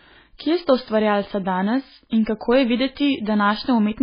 Kje sta ustvarjalca danes in kako je videti današnja